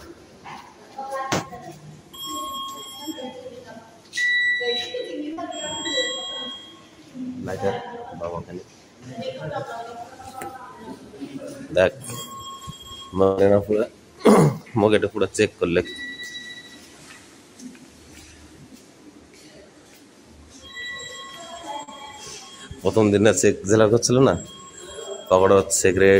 lighter বাবাখানে দেখ মগেটা না পুরা মগেটা পুরা চেক করলে প্রথম দিন না চেক জেলা করছিল না পকড়ত সিগারেট